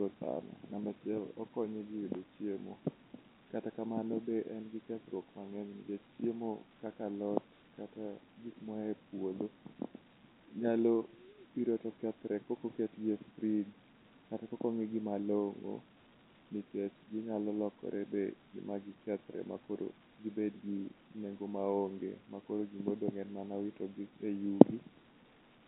sana ,namba achiel okonyoji eyudo chiemo kata kamano be en gi kethruok mang'eny nikech chiemo kaka alot kata gik moa e puodho nyalo biro to kethre kaok oketgi e frij kata kaok ong'igi malong'o nikech ginyalo lokore magikethre makoro gibed gi nengo maonge makoro gima odong' en mana witogi eyugi